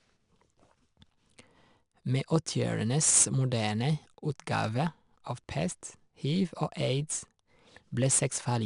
Med åttiårenes moderne utgave av pest, hiv og aids, ble sex farlig